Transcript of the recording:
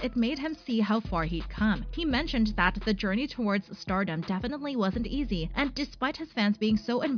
it made him see how far he'd come. He mentioned that the journey towards stardom definitely wasn't easy and despite his fans being so